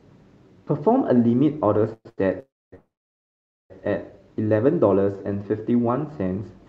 perform a Limit order set at eleven dollars and fifty one cents